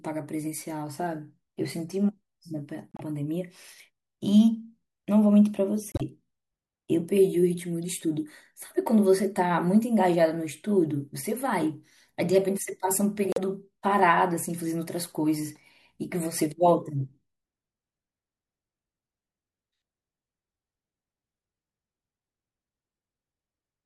pagar presencial, sabe? Eu senti muito na, pa- pandemia e não vou mentir pra você, eu perdi o ritmo de estudo. Sabe quando você tá muito engajado no estudo, você vai. Aí de repente você passa um período parado assim, fazendo outras coisas e que você volta,